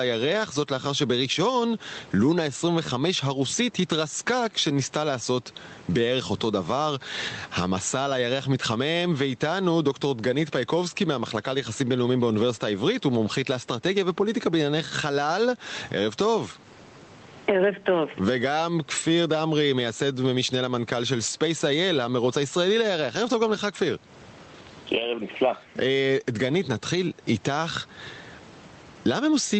הירח, זאת לאחר שבראשון, לונה 25 הרוסית התרסקה כשניסתה לעשות בערך אותו דבר. המסע על הירח מתחמם, ואיתנו דוקטור דגנית פייקובסקי מהמחלקה ליחסים בינלאומיים באוניברסיטה העברית ומומחית לאסטרטגיה ופוליטיקה בענייני חלל. ערב טוב. ערב טוב. וגם כפיר דמרי, מייסד ומשנה למנכ"ל של ספייס אייל, המרוץ הישראלי לירח. ערב טוב גם לך, כפיר. ערב נפלא. אה, דגנית, נתחיל איתך. למה הם עושים